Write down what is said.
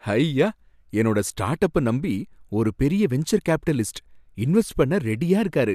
ஹய்யா! என்னோட startup நம்பி ஒரு பெரிய வென்சர் கேபிட்டலிஸ்ட் இன்வெஸ்ட் பண்ண ரெடியா இருக்காரு,